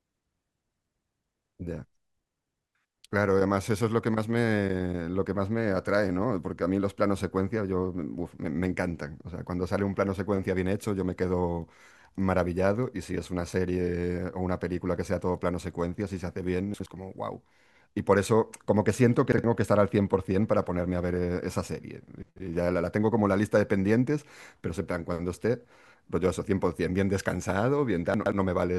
ya. Claro, además eso es lo que más me, lo que más me atrae, ¿no? Porque a mí los planos secuencia yo, uf, me, me encantan. O sea, cuando sale un plano secuencia bien hecho, yo me quedo maravillado. Y si es una serie o una película que sea todo plano secuencia, si se hace bien, es como wow. Y por eso, como que siento que tengo que estar al 100% para ponerme a ver eh, esa serie. Y ya la, la tengo como la lista de pendientes, pero siempre en plan, cuando esté, pues yo eso, 100%, bien descansado, bien tal. No, no me vale